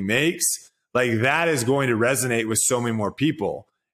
makes, like that is going to resonate with so many more people.